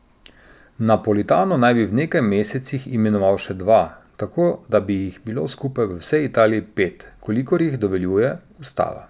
Napolitano naj bi v nekaj mesecih imenoval še dva, tako da bi jih bilo skupaj v vsej Italiji pet, kolikor jih dovoljuje ustava.